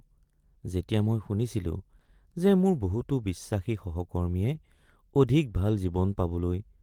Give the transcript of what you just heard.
যেতিয়া মই শুনিছিলোঁ যে মোৰ বহুতো বিশ্বাসী সহকৰ্মীয়ে অধিক ভাল জীৱন পাবলৈ